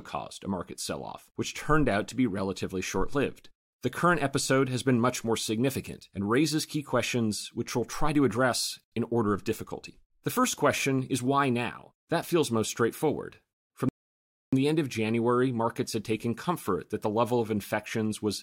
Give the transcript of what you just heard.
caused a market sell off, which turned out to be relatively short lived. The current episode has been much more significant and raises key questions which we'll try to address in order of difficulty. The first question is why now? That feels most straightforward. From the end of January, markets had taken comfort that the level of infections was